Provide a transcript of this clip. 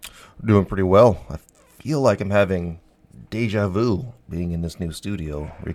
Doing pretty well. I feel like I'm having deja vu being in this new studio